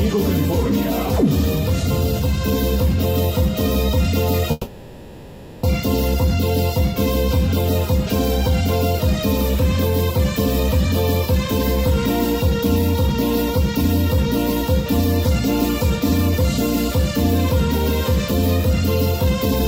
amigos California.